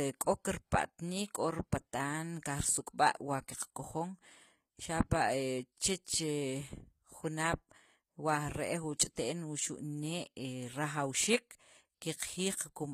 k'o kirpatnij, k'o ripatan, kajrisukb'a wa qakojon, xapa' he chich junaab', wa re'j, u ch'ite'n wuxu' nee', he rajawxiik qeqjiyij qakunb'al,